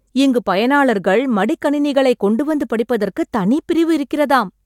இங்கு பயனாளர்கள் மடிக்கணினிகளைக் கொண்டுவந்து படிப்பதற்கு தனிப் பிரிவு இருக்கிறதாம்.